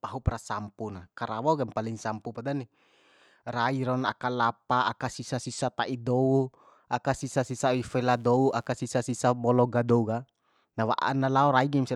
pahupra sampuna karawo ke mpaling sampu poda ni rai ron aka lapa aka sisa sisa ta'i dou aka sisa sisa oi fela dou aka sisa sisa mologa dou ka na wa'a na na lao rai kaim sia